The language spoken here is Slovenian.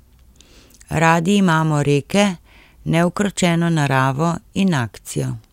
Radi imamo reke, neukročeno naravo in akcijo.